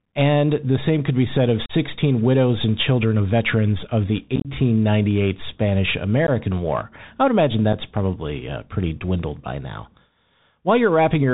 And the same could be said of 16 widows and children of veterans of the 1898 Spanish American War. I would imagine that's probably uh, pretty dwindled by now. While you're wrapping